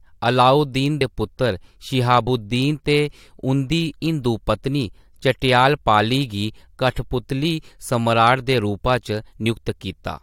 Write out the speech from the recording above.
अलाउद्दीन दे पुत्तर, शिहाबुद्दीन ते उं'दी हिंदू पत्नी, झट्यपाली गी कठपुतली सम्राट दे रूपा च नियुक्त कीता।